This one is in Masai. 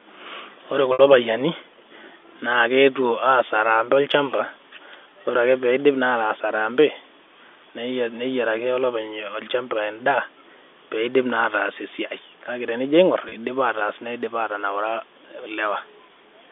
Ore kulo payiani, na keetuo aas araambe olchamba, ore ake piidip na ataas araambe, niyiaraki olopeny olchamba endaa, peidim na ataas esiai. Kake tenijo aing'or, idipa ataas nidipa atanaura ilewa.